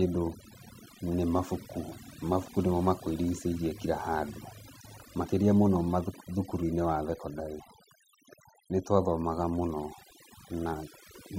kĩndũ nĩ mabũkũ. Mabũkũ nĩmo makũirigĩcĩrie kira handũ. Makĩrĩa mũno mathũkũ thĩkĩrĩ-inĩ wa thekondarĩ. Nĩtwathomaga mũno na